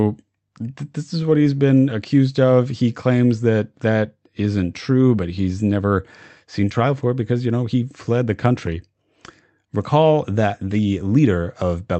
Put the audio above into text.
this is what he's been accused of. He claims that that isn't true, but he's never seen trial for it because, you know, he fled the country. Recall that the leader of